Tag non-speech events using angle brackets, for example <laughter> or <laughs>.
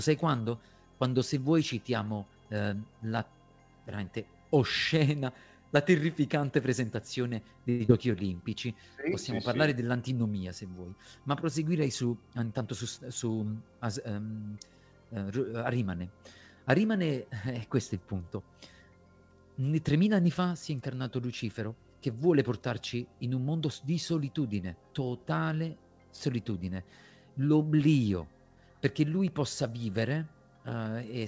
sai quando? quando se vuoi citiamo eh, la veramente oscena, la terrificante presentazione dei giochi olimpici, sì, possiamo sì, parlare sì. dell'antinomia se vuoi, ma proseguirei su, intanto su, su as, um, uh, Arimane. Arimane, eh, <laughs> questo è il punto, 3000 anni fa si è incarnato Lucifero che vuole portarci in un mondo di solitudine, totale solitudine, l'oblio, perché lui possa vivere eh,